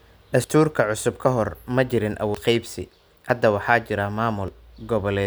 Dastuurka cusub ka hor, ma jirin awood qaybsi. Hadda waxaa jira maamul goboleedyo.